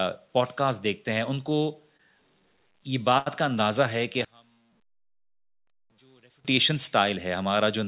pod cost دیکھتے ہیں ان کو یہ بات کا اندازہ ہے کہ ہم جو ریفوٹیشن سٹائل ہے ہمارا جو